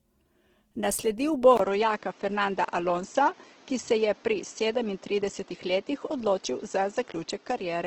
Nasledil bo rojaka Fernanda Alonsa, ki se je pri sedemintridesetih letih odločil za zaključek kariere.